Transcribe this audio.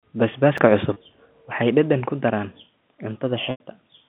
Basbaaska basbaaska cusub waxay dhadhan ku daraan cuntada xeebta.